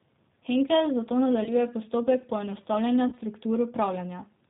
Henkel zato nadaljuje postopek poenostavljanja struktur upravljanja.